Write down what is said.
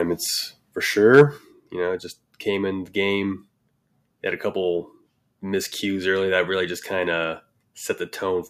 It's for sure. You know, it just came in the game. They had a couple miscues early that really just kind of set the tone for